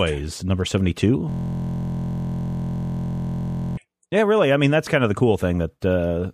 Boys, look. number 72 Yeah, really. I mean, that's kind of the cool thing that uh,